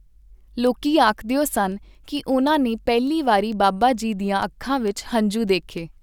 ਲੋਕੀ ਆਖਦਿਓ ਸਨ ਕੀ ਉਨ੍ਹਾਂ ਨੇ ਪਹਿਲੀ ਵਾਰੀ ਬਾਬਾ ਜੀ ਦੀਆਂ ਅੱਖਾਂ ਵਿੱਚ ਹੰਝੂ ਦੇਖੇ.